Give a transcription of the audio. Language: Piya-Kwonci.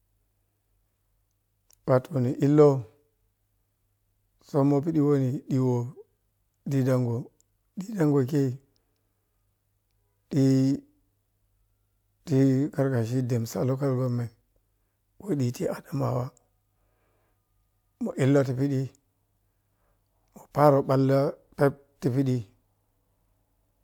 Wato ni illoh summoh piɗi woni ɗiwo di dango, didango khei ti karkashi dansa local government we ɗiti adamawa mu illoh ti piɗi mu paroh ɓalloh phep ti piɗi